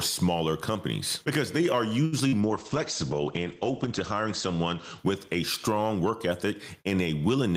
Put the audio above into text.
smaller companies because they are usually more flexible and open to hiring someone with a strong work ethic and a willingness